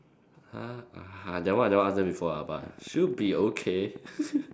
!huh! !huh! that one I never ask them before lah but should be okay